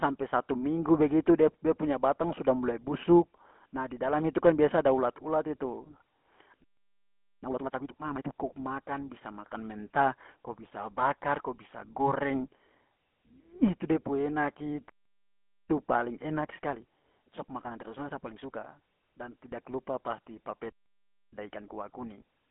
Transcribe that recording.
sampai satu minggu begitu, dia punya batang sudah mulai busuk, nah, di dalam itu kan biasa ada ulat-ulat itu, nah, ulat-ulat sagu itu, mama, itu ko makan bisa makan mentah, ko bisa bakar, ko bisa goreng. Ih, itu de pu enak itu paling enak sekali. Itu sa pu makanan tradisional yang sa paling suka. Dan tidak lupa pasti papeda ikan kuah kuning.